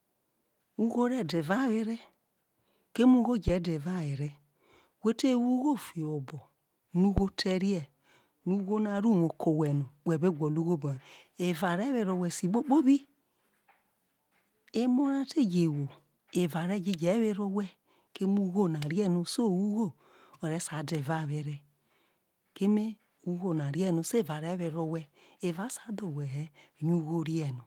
ugho re de evawere keme ugho je̱ de̱ evawere we te wo ugho fiho obo̱ ugho te rie ugho na ro uwo ko owhe na we̱ be gwọlo̱ ugho be̱ he̱ eva re were owhe esi kpokpobi eno ra te je wo era ere je were uwhe̱ keme ugho na erie no so ugho ore sai de̱ erawere keme ugho na rie no so era rewere owhe era sai dho owhe he̱ nọ ugho orie no